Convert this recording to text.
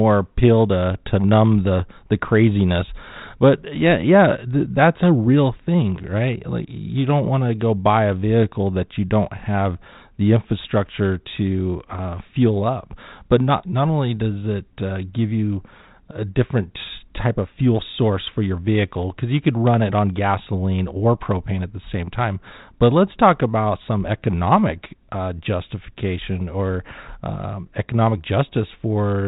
more pill to to numb the the craziness. But yeah, yeah, th- that's a real thing, right? Like you don't want to go buy a vehicle that you don't have the infrastructure to uh, fuel up. But not not only does it uh, give you a different type of fuel source for your vehicle because you could run it on gasoline or propane at the same time. But let's talk about some economic uh, justification or um, economic justice for